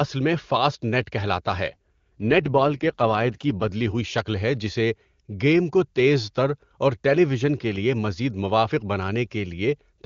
اصل میں fast net کہلاتا ہے نیٹ بال کے قواعد کی بدلی ہوئی شکل ہے جسے گیم کو تیز تر اور ٹیلی ویژن کے لیے مزید موافق بنانے کے لیے